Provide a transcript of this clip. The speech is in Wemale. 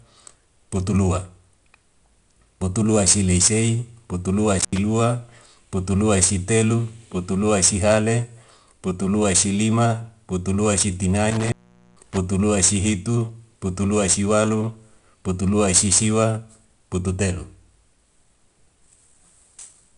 putulua. Putuluaisi leisei, putuluaisi lua, putuluaisi telu, putuluaisi hale, putuluaisi lima, putuluaisi tinaine, putuluaisi hitu, putuluaisi walu, putuluaisi siwa, pututelu.